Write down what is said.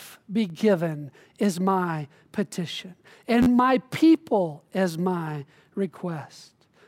be given as my petition, and my people as my request.